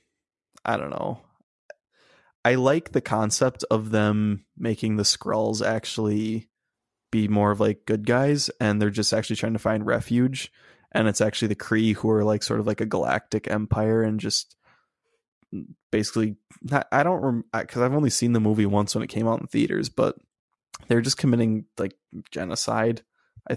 I don't know. I like the concept of them making the Skrulls actually be more of like good guys and they're just actually trying to find refuge and it's actually the Kree who are like sort of like a galactic empire and just basically not, I don't rem- cuz I've only seen the movie once when it came out in theaters but they're just committing like genocide I